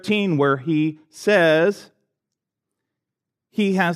13, where he says, He has